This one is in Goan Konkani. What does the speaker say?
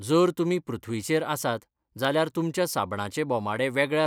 जर तुमी पृथ्वीचेर आसात जाल्यार तुमच्या साबणाचे बोमाडे वेगळ्या